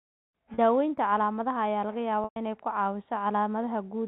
Daawaynta calaamadaha ayaa laga yaabaa inay ku caawiso calaamadaha guud